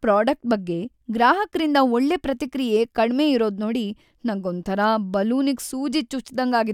Product ಬಗ್ಗೆ ಗ್ರಾಹಕ್ರಿಂದ ಒಳ್ಳೆ ಪ್ರತಿಕ್ರಿಯೆ ಕಡ್ಮೆ ಇರೋದ್ನೋಡಿ ನಂಗೊಂಥರ ಬಲೂನಿಗ್‌ ಸೂಜಿ ಚುಚ್ದಂಗಾಗಿದೆ.